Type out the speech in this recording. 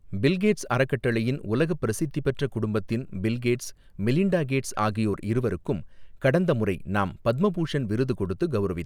Bill Gates அறக்கட்டளையின் உலகப் பிரசித்தி பெற்ற குடும்பத்தின் பில் கேட்ஸ், மிலிண்டா கேட்ஸ் ஆகியோர் இருவருக்கும் கடந்த முறை நாம் பத்மபூஷண் விருது கொடுத்து கௌரவித்தோம்.